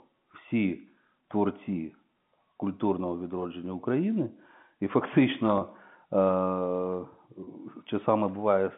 всі творці культурного відродження України, і фактично е, часами буває